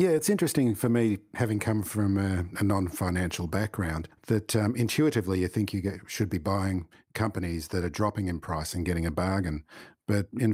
Yeah, it's interesting for me, having come from a, a non financial background, that um, intuitively you think you get, should be buying companies that are dropping in price and getting a bargain. But in